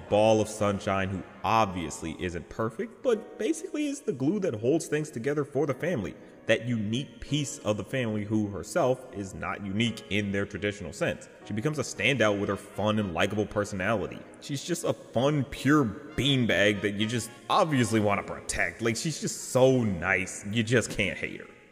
ball of sunshine who obviously isn't perfect, but basically is the glue that holds things together for the family. That unique piece of the family who herself is not unique in their traditional sense. She becomes a standout with her fun and likable personality. She's just a fun, pure beanbag that you just obviously want to protect. Like, she's just so nice, you just can't hate her